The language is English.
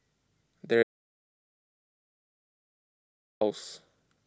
there house